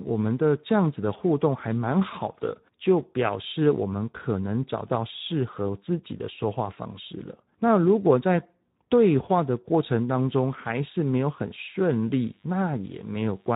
我们的这样子的互动还蛮好的，就表示我们可能找到适合自己的说话方式了。那如果在对话的过程当中还是没有很顺利，那也没有关